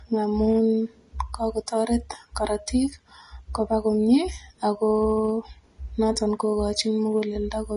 amun kakotoret korotik koba komie ako noton kokochin muguleldo